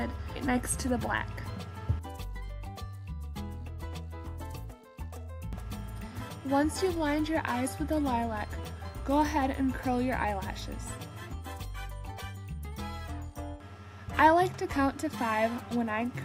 next to the black. Once you lined your eyes with the lilac, go ahead and curl your eyelashes. I like to count to five when I